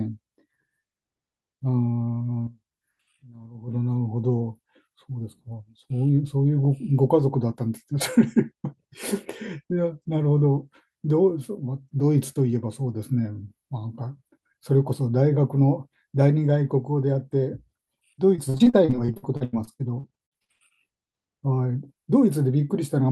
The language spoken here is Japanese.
うん。なるほど、なるほど。そうですか。そういう、そういうご、ご家族だったんですね。いや、なるほど。ドう、そうまあドイツといえばそうですね。まあなんか、それこそ大学の第二外国語であって、ドイツ自体には行ったことありますけど、はい、ドイツでびっくりしたのは、